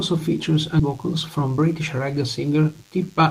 features vocals from British reggae singer Tippa